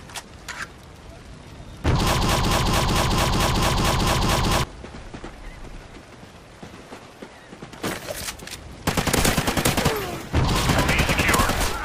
A